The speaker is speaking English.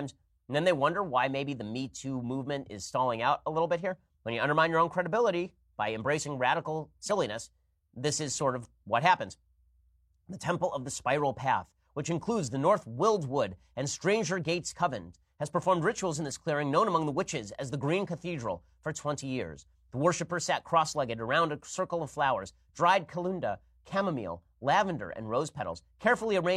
And then they wonder why maybe the Me Too movement is stalling out a little bit here. When you undermine your own credibility by embracing radical silliness, this is sort of what happens. The temple of the spiral path which includes the North Wildwood and Stranger Gates Coven has performed rituals in this clearing known among the witches as the Green Cathedral for 20 years. The worshippers sat cross legged around a circle of flowers, dried calendula, chamomile, lavender, and rose petals, carefully arranged